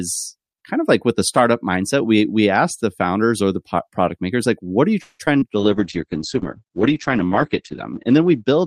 is kind of like with the startup mindset, we we ask the founders or the product makers like, what are you trying to deliver to your consumer? What are you trying to market to them? And then we build